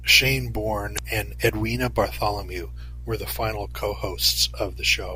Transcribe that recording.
Shane Bourne and Edwina Bartholomew were the final co-hosts of the show.